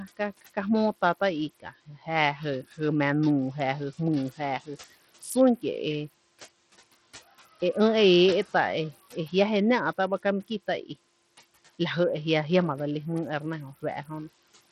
ka jmóó ta tá’ i i, jáá jy mⱥⱥ nuu, jáá jy jmyy, sún kie’ e e ÿÿ e éé’ sún kie ta jia’ jenⱥⱥ’ ba ka mi ki tá i i, la jy e jiama dse lí jmýý e re nɇ.